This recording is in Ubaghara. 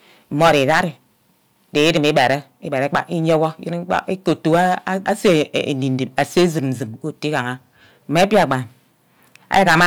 mme orira ari di dume igbere, igbere gba iyourwor, yeme gba oto-ton wor ase enep-nep, ase sum-sum ke uti igaha mme mbiakpan, ari gama